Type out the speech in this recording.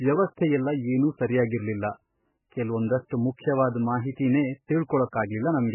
ವ್ಯವಸ್ಥೆಯೆಲ್ಲ ಏನೂ ಸರ್ಯಾಗಿರ್ಲಿಲ್ಲ. ಕೆಲ್ವೊಂದಷ್ಟ್ ಮುಖ್ಯವಾದ್ ಮಾಹಿತಿನೇ ತಿಳ್ಕೊಳಕ್ಕಾಗ್ಲಿಲ್ಲ ನಮ್ಗೆ,